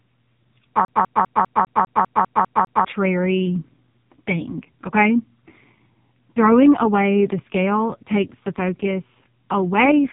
arbitrary thing, okay? Throwing away the scale takes the focus away